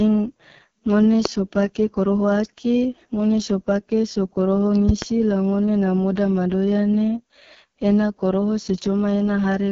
ing, ngone so pake koroho aki, ngone so pake so koroho ngisi la ngone na moda madoya ne ena koroho se coma ena hare